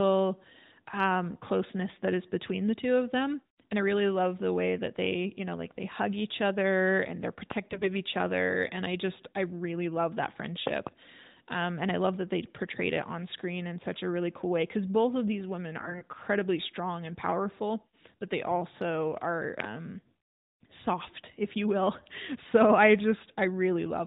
um, closeness that is between the two of them. And I really love the way that they, you know, like they hug each other and they're protective of each other. And I just, I really love that friendship. Um, and I love that they portrayed it on screen in such a really cool way because both of these women are incredibly strong and powerful, but they also are um, soft, if you will. So I just, I really love